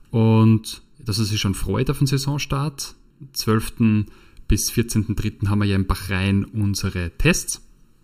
und dass er sich schon freut auf den Saisonstart. 12. bis 14.3. haben wir ja in Bahrain unsere Tests